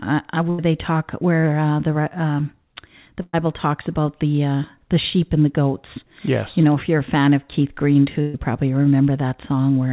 uh, uh, where they talk where uh, the um, the Bible talks about the uh, the sheep and the goats. Yes, you know if you're a fan of Keith Green too, you probably remember that song where